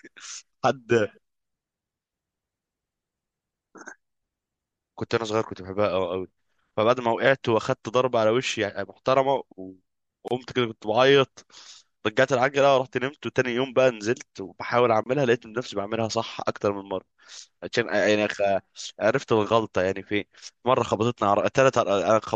حد كنت انا صغير كنت بحبها قوي قوي فبعد ما وقعت واخدت ضربه على وشي يعني محترمه وقمت كده كنت بعيط رجعت العجله ورحت نمت وتاني يوم بقى نزلت وبحاول اعملها لقيت نفسي بعملها صح اكتر من مره عشان يعني خ- عرفت الغلطه يعني فين مره خبطتني عر... تلت عر... أنا